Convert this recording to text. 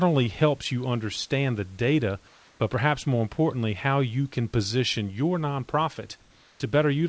only helps you understand the data, but perhaps more importantly, how you can position your nonprofit to better